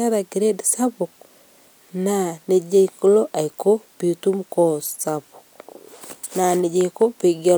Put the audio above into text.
naita grade sapuk naa neja eikoo pilo atum course sapuk, naa eikoo pikigeluni